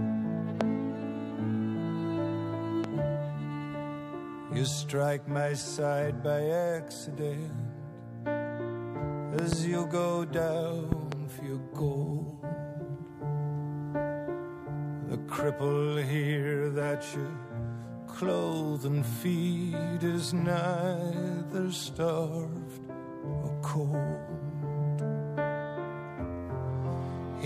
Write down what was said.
You strike my side by accident as you go down for your gold cripple here that you clothe and feed is neither starved or cold.